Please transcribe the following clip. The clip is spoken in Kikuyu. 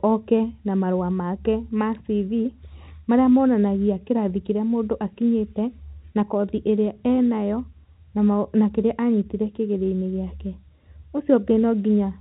oke na marũa make ma C.V marĩa monanagia kĩrathi kĩrĩa mũndũ akinyĩte, na kothi ĩrĩa enayo na kĩrĩa anyitire kĩgerio-inĩ gĩake. Ũcio ũngĩ no nginya